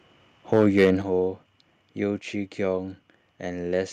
Ho Yuen Hoe Yeo Chee Kiong and